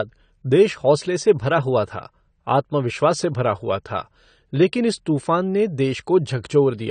देश हौंसले से भरा हुआ था, आत्मविश्वास से भरा हुआ था, लेकिन इस तूफ़ान ने देश को झकझोर दिया